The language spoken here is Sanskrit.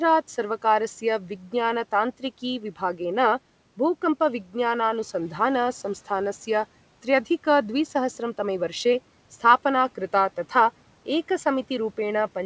गुजरात सर्वकारस्य विज्ञान तान्त्रिकी ्विभागेन, भूकम्पविज्ञानानुसंधान संस्थानस्य त्र्यधिक द्विसहस्रं तमे वर्षे स्थापना कृता तथा एकसमिति रूपेण